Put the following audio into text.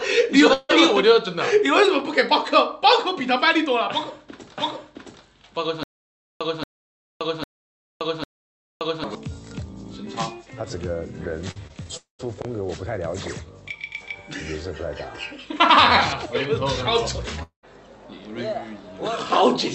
你为什么不给包克？包克比他卖力多了，包爆包哥扣。真差。他这个人，穿服风格我不太了解，颜色不太搭。哈哈哈！我也不懂。我好紧